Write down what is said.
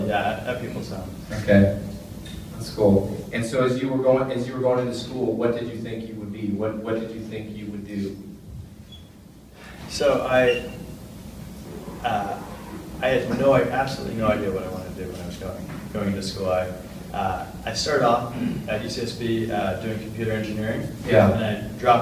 Yeah, at people's homes. Okay. That's cool. And so as you were going as you were going into school, what did you think you would be? What what did you think you would do? So I uh, I had no, absolutely no idea what I wanted to do when I was going going into school. I uh, I started off at UCSB uh, doing computer engineering, yeah. and I dropped